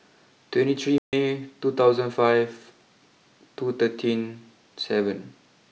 twenty three May two thousand five two thirteen seven